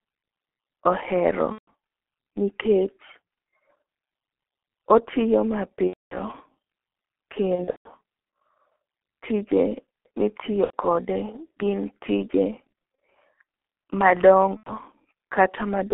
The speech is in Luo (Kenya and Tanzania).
ohero nikech otiyo mapiyo, kendo tije mitiyo kode, gin tije madongo, kata